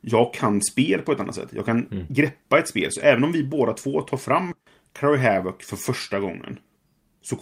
jag kan spel på ett annat sätt. Jag kan mm. greppa ett spel. Så även om vi båda två tar fram Carrie Havoc för första gången så